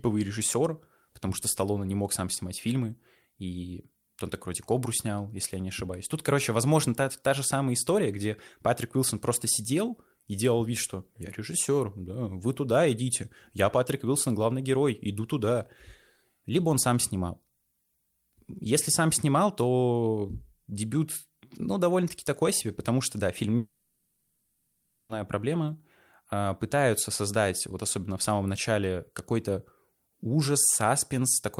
режиссер, потому что Сталлоне не мог сам снимать фильмы, и кто-то вроде Кобру снял, если я не ошибаюсь. Тут, короче, возможно, та, та же самая история, где Патрик Уилсон просто сидел и делал вид, что я режиссер, да, вы туда идите, я Патрик Уилсон, главный герой, иду туда. Либо он сам снимал. Если сам снимал, то дебют, ну, довольно-таки такой себе, потому что, да, фильм основная проблема – а, пытаются создать, вот особенно в самом начале, какой-то ужас, саспенс, такой